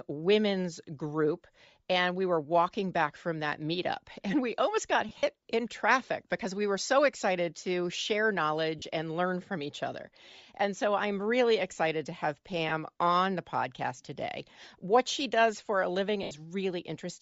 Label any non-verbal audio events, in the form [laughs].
women's group and we were walking back from that meetup [laughs] and we almost got hit in traffic because we were so excited to share knowledge and learn from each other. And so I'm really excited to have Pam on the podcast today. What she does for a living is really interesting.